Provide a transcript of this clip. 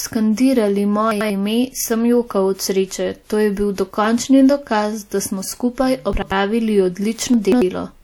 skandirali moje ime, sem jokal od sreče, to je bil dokončni dokaz, da smo skupaj opravili odlično delo.